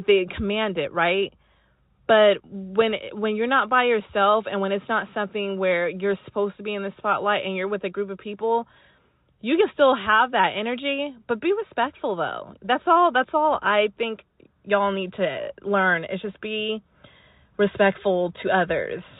they command it, right? but when when you're not by yourself and when it's not something where you're supposed to be in the spotlight and you're with a group of people you can still have that energy but be respectful though that's all that's all i think y'all need to learn is just be respectful to others